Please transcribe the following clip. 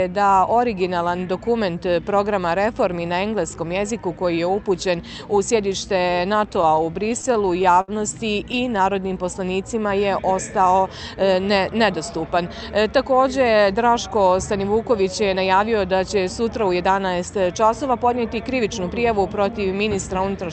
da originalan dokument programa reformi na engleskom jeziku koji je upućen u sjedište NATO-a u Briselu, javnosti i narodnim poslanicima je ostao e, nedostupan. E, takođe, Draško Stanivuković je najavio da će sutra u 11 časova podnijeti krivičnu prijavu protiv ministra unutrašnjih